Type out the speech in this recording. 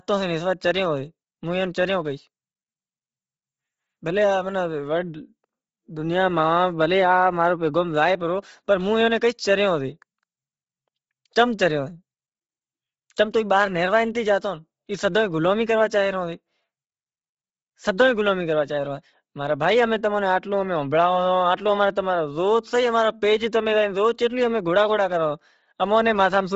نہیں ہوں ایئے ناں چریو کہیس موں ایئے ناں کہیس چریو سے چم چریو سے چم کہ باہر نیہروا ئی نتھی چاہتو ای غلامی کری ریو۔ اماں میں ماتھاں میں